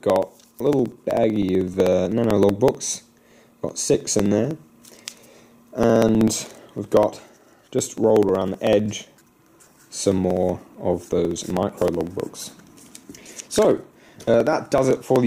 got a little baggie of uh, nano logbooks. Got six in there. And we've got just rolled around the edge some more of those micro logbooks. So uh, that does it for